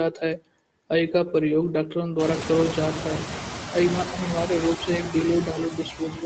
जाता है। एका प्रयोग डाक्टर द्वारा करो जात है। ईमा अनिवार्य रूप से एक ढीला ढाला डिस्पोजेबल